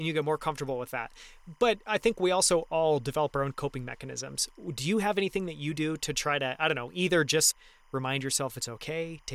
and you get more comfortable with that but i think we also all develop our own coping mechanisms do you have anything that you do to try to i don't know either just remind yourself it's okay take